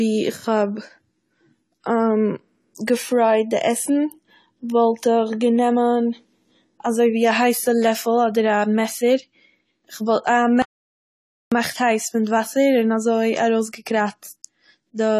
וואו איך האב געפרייט די עסן, וואלט איך גענעמען אזוי ווי א הייסע לעפל אדער א מעסער, כ'וואל א געמאכט הייס מיט וואסער און אזוי ארויסגעקראצט די